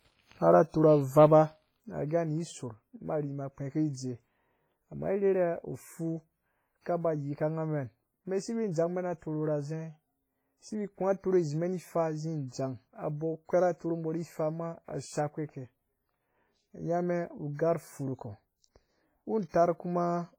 har atorha abvaba nga gɛ nga ni sorh na arhima akpɛ ke idze amaa irhirha ufu kaba yika nga mɛn mɛn sivi jang mɛn atorho ra aze ai sivi jang men atorho zimen ni faa zi jang abo akperh ake nyamen ugarh ufu nu kpo utarh kuma,